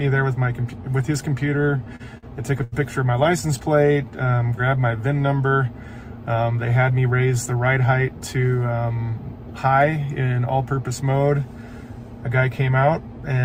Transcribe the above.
me there with my with his computer. They took a picture of my license plate, um, grabbed my VIN number. Um, they had me raise the ride height to um, high in all-purpose mode. A guy came out